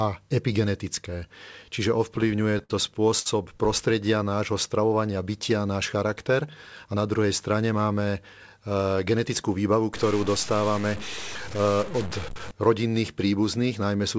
a epigenetické. Čiže ovplyvňuje to spôsob prostredia nášho stravovania, bytia, náš charakter. A na druhej strane máme eh, genetickú výbavu, ktorú dostávame eh, od rodinných príbuzných, najmä sú